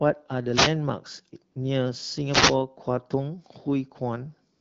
what are the landmarks near Singapore Kwangtung Hui Kuan